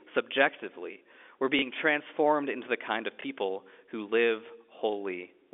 subjectively. We're being transformed into the kind of people who live holy